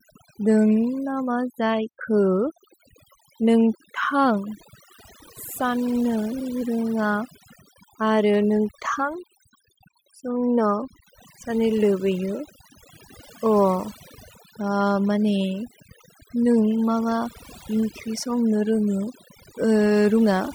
दुन्ग् नम जैकु, नुन्ग् थन्ग् सन्नु रुन्ग अरु नुन्ग् थन्ग् सुन्ग्नो सनिलुबिउ। ओ मने नुन्ग् मब इन्क्रि सोन्ग्नु रुन्ग,